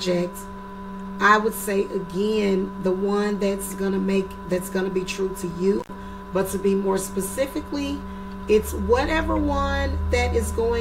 project, I would say again, the one that's going to make, that's going to be true to you. But to be more specifically, it's whatever one that is going